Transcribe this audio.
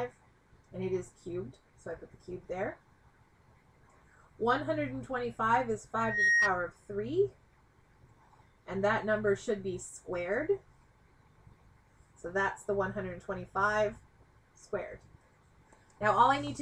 and it is cubed, so I put the cube there. 125 is 5 to the power of 3, and that number should be squared. So that's the 125 squared. Now all I need to